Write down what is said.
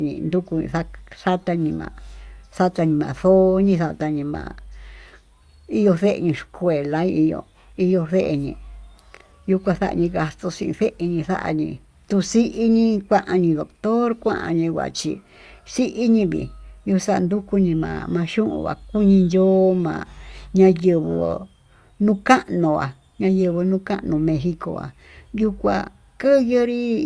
ndukuu axañi njatá nima'á xata nimayuñii tañii ma'a iho feñe'e escuela iho iho feñe'e, yuu kaxañii gasto xhín fenii xañii tuxini kuánidotór kuáñi huachí, xi'iñii vii nixandukuu nima'á maxhugan konii yuu ho ma'a nayenguó nukanuá, yinguu nukanuu me'é vikuá koyonrí